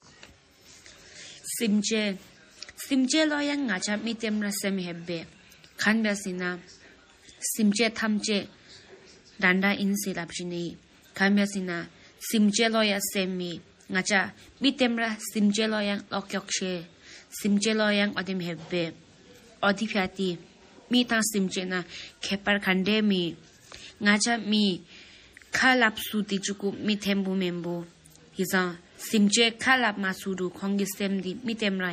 སེམས་ཆེན་ལོ་ཡང་ང་ཆ་མེད་སྟེམ་རང་སེམས་ཧེལ་བེལ་ཁམ་བྱ་སེ་ན་སེམས་ཆེན་ཐམས་ཅེས་དན་དབད་འི་མིན་སྐྱོངས་ཆིན་ཧེ། ཁམ་བྱ་སེ་ན་སེམས་ཆེན་ལོ་ཡ་སེམ་ཧེ་ང་ཆ་མེད་སྟེམ་ར་སེམས་ཆེན་ལོ་ཡ་ལོག་སྐྱོགས་ཧེ། ཨོ་དི་བྱེད་མེད་ཐས་སེམས་ཆེན་ན་ཁེ་པར་ཁམ་དི་བྱེད་མེད། ང་ཆ་མེད་ཁ་ལབ་ཆུས་ཧེ་དེ་ཆི་གོ་མེད་ཐེམ་བོ་མེན་བོ་ཐས་སེམས་ཆེན་ཁ་ལབ་མ་བྱེ་སེ་མ་ཐམས་ར་ཧེབས་བེད། ཨོ་དི་བྱེད་མེད་ཐས་སེམས་ཆེན་ན་ཁེ་པར་ཡ་གརེ་མེད་ང་ཆ་མེད་སྟེམ་ར་སེམས་ཆེན་ལོ་ཡ་སེམ་སྐྱོགས་ལབ་ཐི་ཧེ་པོ་བེད་ང་ཆ་མེད་ཐས་སེམས་ཆེན་ན་ཁེ་པར་ཁེར་མེད་ང་ཆ་མེད་སྟེམ་ར་སེམས་ཆེན་ལོ་ཡ་ལོ་སྐྱོགས་ཧེ་པོ་བེད།